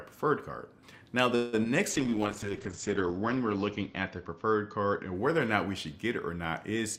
Preferred card. Now, the next thing we want to consider when we're looking at the preferred card and whether or not we should get it or not is